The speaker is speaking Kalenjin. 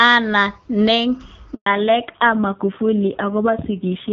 maana ne ng'alek ab Magufuli akobo sigisyet